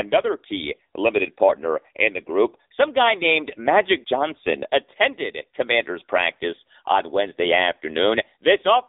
another key limited partner in the group, some guy named Magic Johnson, attended Commanders practice on Wednesday afternoon. This off